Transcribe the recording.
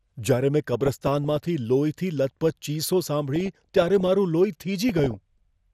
જ્યારે મેં કબ્રસ્તાનમાંથી લોહીથી લથપથ ચીસો સાંભળી, ત્યારે મારું લોહી થીજી ગયું.